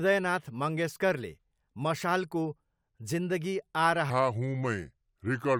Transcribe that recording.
हृदयनाथ मङ्गेशकरले मशालको 'ज़िन्दगी आ रहा हूँ मैं' रेकर्ड